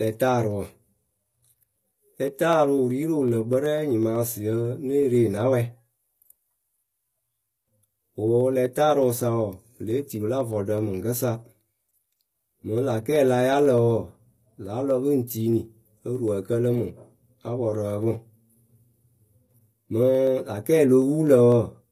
lɛtaarɨwǝ. Lɛtaarɨʊ wɨ ri rɨ wɨlǝkpɨrɛ nyɩmaasɩyǝǝ ŋ née re na wɛ.,ŋwɨ lɛtaarɨwɨsa wɔɔ, pɨ lée tii wɨla vɔɔɖǝ mɨŋkɨsa Mɨŋ lä kɛɛ la ya lǝ wɔɔ, pɨ la lɔ pɨ ŋ tiini, óo ruu ǝ kǝlɨ mɨ ŋwɨ, áa pɔrʊ ǝ pɨ ŋwʊ. Mɨŋ lä kɛɛ lo wu lǝ̈ wɔɔ,